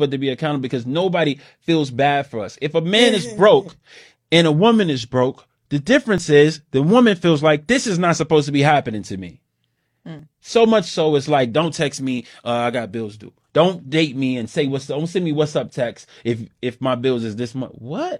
but to be accountable because nobody feels bad for us. If a man is broke and a woman is broke, the difference is the woman feels like this is not supposed to be happening to me. Mm. So much so it's like don't text me, uh, I got bills due. Don't date me and say what's don't send me what's up text if if my bills is this much. What?